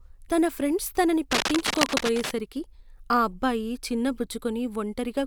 తన ఫ్రెండ్స్ తనని పట్టించుకోకపోయేసరికి ఆ అబ్బాయి చిన్నబుచ్చుకుని ఒంటరిగా